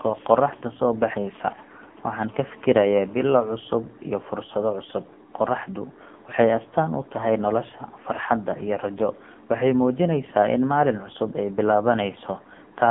qorraxda soo baxaysa, waxaan ka fikirayaa bilow cusub iyo fursado cusub. Qorraxdu waxay astaan u tahay nolosha, farxadda, iyo rajo. Waxay muujinaysaa in maalin cusub ay bilaabanayso,